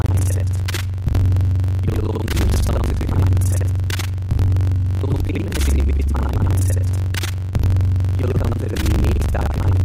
mindset. You don't understand the mindset. Don't be messing with my mindset. You can terminate the mindset.